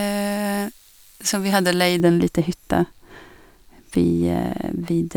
Så vi hadde leid en lita hytte vi ved